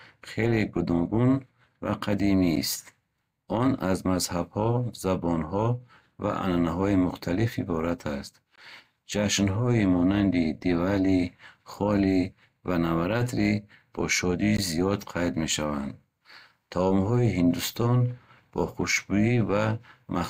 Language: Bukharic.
хеле гуногун ва қадимист. Он аз мазҳабҳо, забонҳо ва анъанаҳои мухталиф иборат аст. Ҷашнҳои монанди Дивали, Ҳоли ва Наваратри бо шодии зиёд қайд мешаванд. Таомҳои ҳиндустонӣ бо хушбӯйӣ ва